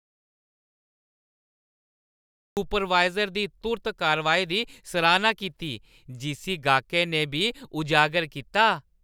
Supervisor दी तुर्त कारवाई दी सराह्‌ना कीती जिस्सी गाह्कै ने बी उजागर कीता।